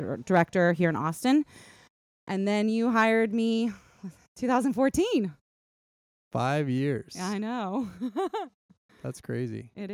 director here in Austin. And then you hired me 2014. Five years. Yeah, I know. That's crazy. It